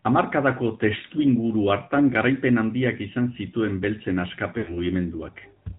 Hamarkadako testuinguru hartan garaipen handiak izan zituen beltzen askapen mugimenduak.